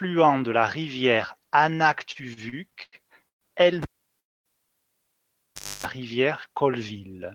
affluent de la rivière Anaktuvuk elle-même rivière Colville.